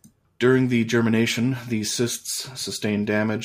During the germination, the cysts sustain damage